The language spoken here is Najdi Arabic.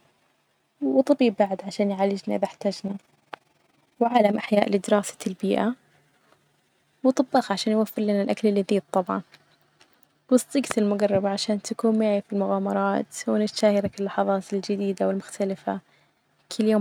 ،وطبيب بعد عشان يعالجني إذا إحتاجنا. وعالم أحياء لدراسة البيئة، وطباخ عشان يوفر لنا أكل لذيذ طبعا، وصديجتي المقربة عشان تكون معي في المغامرات ونتشارك اللحظات الجديدة والمختلفة كل يوم